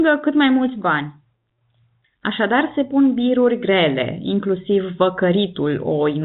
cât mai mulți bani. Așadar, se pun biruri grele, inclusiv văcăritul, o